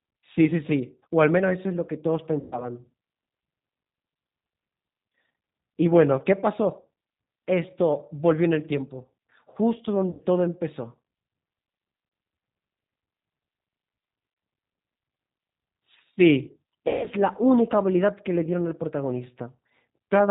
Sí, sí, sí, o al menos eso es lo que todos pensaban. Y bueno, ¿qué pasó? Esto volvió en el tiempo, justo donde todo empezó. Sí, es la única habilidad que le dieron al protagonista. Cada